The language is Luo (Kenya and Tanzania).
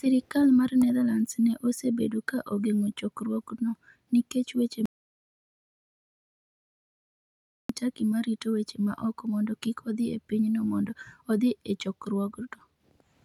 Sirkal mar Netherlands ne osebedo ka ogeng’o chokruokno, nikech weche Turkey ma rito weche ma oko mondo kik odhi e pinyno mondo odhi e chokruokno.